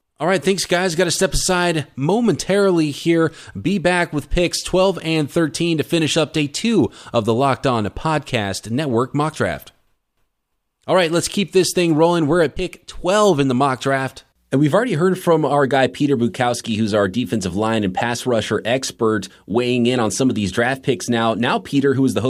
All right, thanks, guys. Got to step aside momentarily here. Be back with picks 12 and 13 to finish up day two of the Locked On Podcast Network mock draft. All right, let's keep this thing rolling. We're at pick 12 in the mock draft. And we've already heard from our guy, Peter Bukowski, who's our defensive line and pass rusher expert, weighing in on some of these draft picks now. Now, Peter, who is the